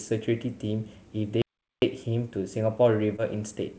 security team if they take him to Singapore River instead